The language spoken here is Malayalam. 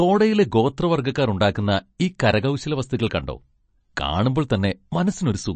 തോഡയിലെ ഗോത്രവർഗ്ഗക്കാർ ഉണ്ടാക്കുന്ന ഈ കരകൗശല വസ്തുക്കൾ കണ്ടോ? കാണുമ്പോൾ തന്നെ മനസ്സിനൊരു